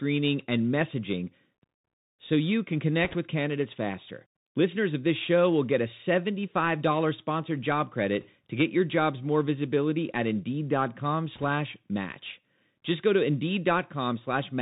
screening, and messaging so you can connect with candidates faster. Listeners of this show will get a $75 sponsored job credit to get your jobs more visibility at Indeed.com slash match. Just go to Indeed.com slash